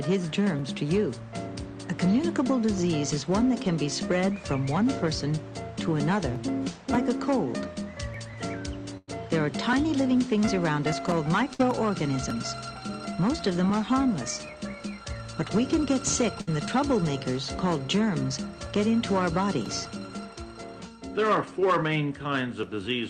his germs to you. A communicable disease is one that can be spread from one person to another, like a cold. There are tiny living things around us called microorganisms. Most of them are harmless, but we can get sick when the troublemakers, called germs, get into our bodies. There are four main kinds of disease